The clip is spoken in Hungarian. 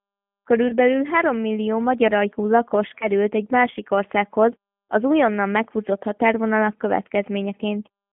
Körülbelül 3 millió magyar ajkú lakos került egy másik országhoz az újonnan meghúzott határvonalak következményeként.